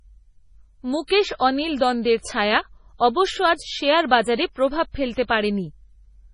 মুকেশঅনিল দ্বন্দের ছায়া, অবশ্য আজ শেয়ার বাজারে প্রভাব ফেলতে পারেনি